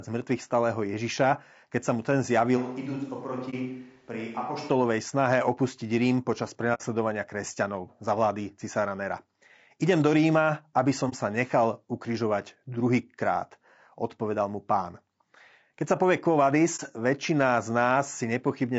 z mŕtvych stalého Ježiša, keď sa mu ten zjavil, idúc oproti pri apoštolovej snahe opustiť Rím počas prenasledovania kresťanov za vlády cisára Nera. Idem do Ríma, aby som sa nechal ukrižovať druhýkrát, odpovedal mu pán. Keď sa povie Quo Vadis, väčšina z nás si nepochybne